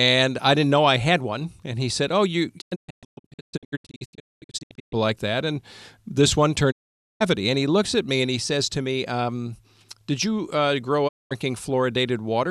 and I didn't know I had one. And he said, Oh, you tend to have little pits in your teeth. You know, you see people like that. And this one turned cavity. And he looks at me and he says to me, um, did you uh, grow drinking fluoridated water?